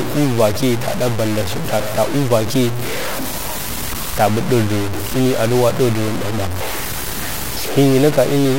ur vakye a ɗa bandasə ta ta ur vakye ta ɓə ɗor dərən, imi a dɨ wa ɗər dərən ɓak ɓak. imi nə ka imi